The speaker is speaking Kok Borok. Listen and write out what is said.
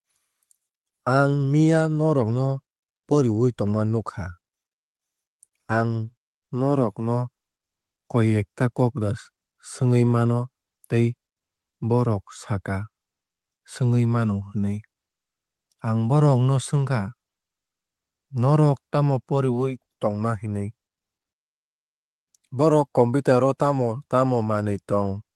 Ang mia norok no poriwui tongma nukkha. Ang norok no koi ekta kok da swngwui mano tei bohrok sakha swngwui mano hinui. Ang bohrok no swngkha norok tamo poriwui tongma hinui. Bohrok computer o tamo tamo manwui tong